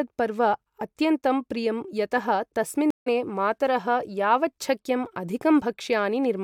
पर्व अत्यन्तं प्रियम् यतः तस्मिन् दिने मातरः यावच्छक्यम् अधिकं भक्ष्यानि